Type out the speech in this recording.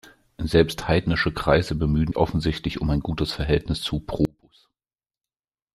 Selbst heidnische Kreise bemühten offensichtlich um ein gutes Verhältnis zu Probus.